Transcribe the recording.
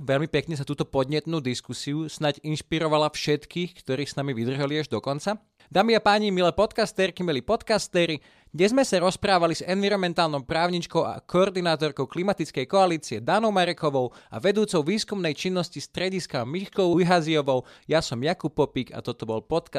veľmi pekne za túto podnetnú diskusiu, snať inšpirovala všetkých, ktorí s nami vydržali až do konca. Dámy a páni, milé podcasterky, milí podcastery, dnes sme sa rozprávali s environmentálnou právničkou a koordinátorkou klimatickej koalície Danou Marekovou a vedúcou výskumnej činnosti strediska Michkou Ujhaziovou. Ja som Jakub Popík a toto bol podcast